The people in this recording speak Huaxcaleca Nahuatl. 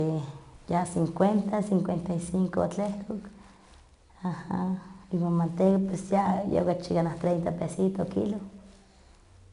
ya cincuenta o cincuenta y cinco, yotehkok, aha iwan manteca pues ya ye okachi kanah treinta pecito n kiloh.